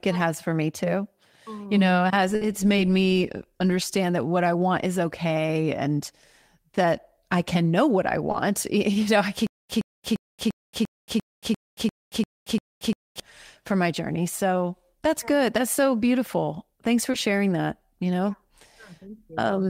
it has for me too. Mm. You know, has it's made me understand that what I want is okay, and that I can know what I want. You know, I can for my journey. So that's good. That's so beautiful. Thanks for sharing that. You know, um,